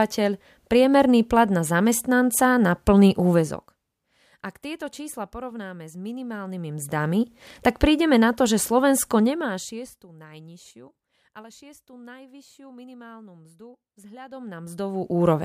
priemerný plat na zamestnanca na plný úvezok. Ak tieto čísla porovnáme s minimálnymi mzdami, tak prídeme na to, že Slovensko nemá šiestu najnižšiu, ale šiestu najvyššiu minimálnu mzdu vzhľadom na mzdovú úroveň.